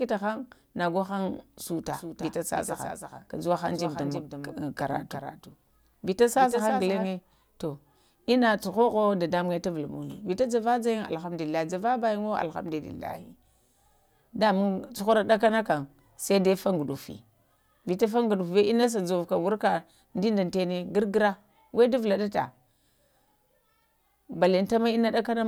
ta haŋ na go haŋ suta vita sasahaŋ ka juwo haŋ jebu dun makaranta karatu vita sasa haŋ ghulaŋyə to inna tahoho dadamuŋyə tuvumuŋdo, vita javajayan alhamdulillahi javabayŋo alhamdulillahi, damaŋ cuhura ɗakana kam sai dai, fagudufa, vita fagudufu bawana ina sa javuka worka dəndanta nə gar-gara, wədavalaɗata ban lantanamə inna ɗakana